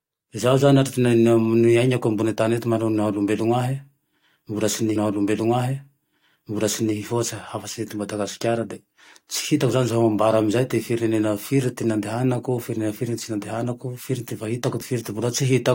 Zaho zane anaty fiaina-niainako ambone tane eto mariny maha olombelony ahy mbola tsy nihoatsa hafa tsy eto amdagasikara de tsy hitako zane ze ho ambara amezay firenena fire ty nandehanako, firenena no tsy nadehanako, firy ty fa hitako, firy ty mbola tsy hitako